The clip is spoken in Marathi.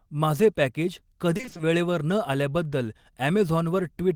माझे पॅकेज कधीच वेळेवर न आल्याबद्दल ॲमेझॉनवर ट्विट